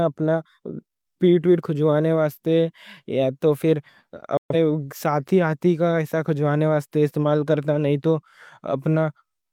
اپنا پیٹھ ویٹھ خُجھوانے واسطے۔ اپنے ساتھی آتی کا ایسا خُجھوانے واسطے استعمال کرتا، نہیں